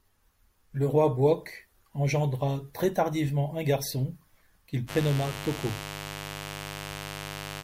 Le roi Bwoc engendra très tardivement un garçon qu'il prénomma Tokot.